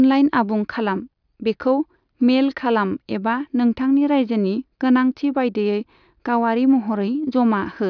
Online आबुं खालाम, बेखौ मेल खालाम एबा नोंथांनि रायजोनि गोनांथि बायदियै गावारि महरै जमा हो।